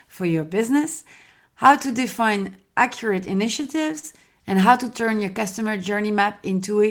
for your business, how to define accurate initiatives, and how to turn your customer journey map into a